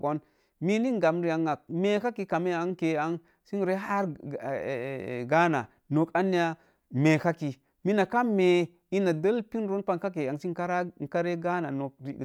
gogōon. Mii ni n gam rianak mēeka ki kame an n ke̱e an sə n ree har a̱a̱a̱ ghana̱, nok anya me̱ekaki, mika me̱e ina del pin roon, ika ke̱e am sə nka raa, n ree ghana nok ri̱igit